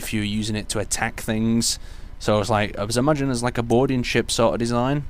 if you were using it to attack things. So it's like, I was imagining as like a boarding ship sort of design.